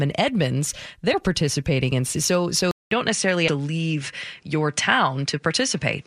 in Edmonds, they're participating. And so, so you don't necessarily to leave your town to participate.